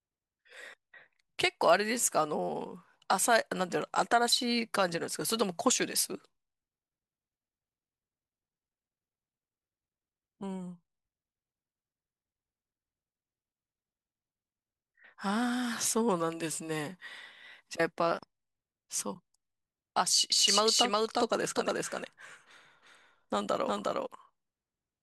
結構あれですか、あの、浅い、なんていうの、新しい感じなんですかそれとも古酒ですうん。ああ、そうなんですね。じゃあやっぱ、そう。あ、し、島唄とかですかね。なんだろう。